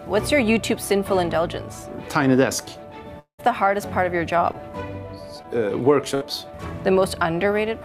What's your YouTube sinful indulgence? Tiny desk. the hardest part of your job? Uh, workshops. The most underrated